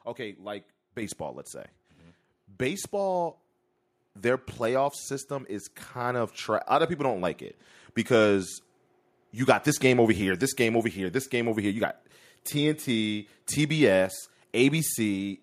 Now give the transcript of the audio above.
okay, like baseball, let's say. Mm-hmm. Baseball their playoff system is kind of tra- other people don't like it because you got this game over here, this game over here, this game over here. You got TNT, TBS, ABC,